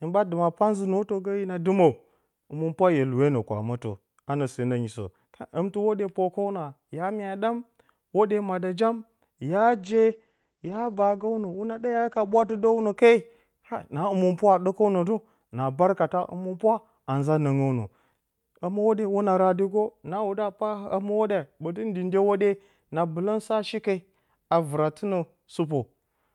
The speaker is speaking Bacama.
Hin ɓa dɨma pa zɨ nuwutə gələ ye na ɗɨmə həmɨnpwa yu luwe nə kwamotə hanə sə na nyisə həmtɨ hwoɗe pəkəwna ya mya ɗam, hwoɗe maɗə jam, ya je ya bagəwnə huuna ɗa ya ka ɓwatɨdəwnə ke pa na həmɨnpwa a ɗɨkəwnə də na barka ta həmɨnpwa a nza nangipuswnə həmə hwoɗe hwuna radi koh na wuda pa həmə hwə ɗye bə dɨ ndi ndyehwoɗe na ɓələn sa shi ke a vɨra tɨnə sɨpo